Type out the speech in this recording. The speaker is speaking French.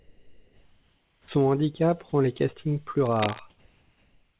Son handicap rend les castings plus rares.